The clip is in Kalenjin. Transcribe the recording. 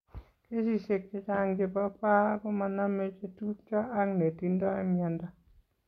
Kesishek chechang chepo pah komaname chetupcho ak netindoi miondo